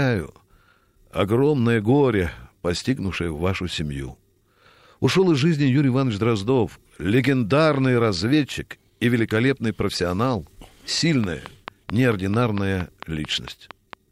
огромное горе, постигнувшее вашу семью. Ушел из жизни Юрий Иванович Дроздов, легендарный разведчик и великолепный профессионал – сильная, неординарная личность.